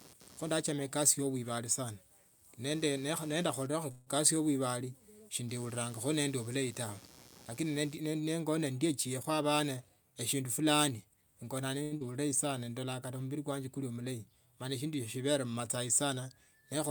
khakho noinya mabati kalya nokhola shina noromo amabati malayi noba ubele nabula ingo yoo khulanyo nomba ubula ingombe nonyola bulgno inakhakula ingombe wakhara mulwani noonyala bulario amapera ka wakharumishile kama amabela aundi ule nende ingombe bulano amapisa kamo kakhakhanya kehakhulipa kata noli no omwara khusikuli ochakhulipila efisi noonyola bulama bwakhaanza khuba bulayi lakini ne wikhala so mbu wenyanga mbu ubee mundu wa khusaba nambaubea munduwa. Khurelwa nomba kandi abandi babeleo shinga bibili amakhawa kasiki mwanasiasa avele abele abundu fulani nenya enjie mjabe sonyolakho bulamu babwe bube bulayi tawe sichira mindu nakguenyanga inyanga iko mkombe shikhuwa toa mwene khandi uirume ureo mikakati milayi chiengokhane chomanye mbu nekhola shindu fulani shindu shhino shishakhumbakho shino, neraka chifwa chino enjia khukusia nechimbakho ambesa neruka ingokho enjia khukusia nenyolamo ambesa neruka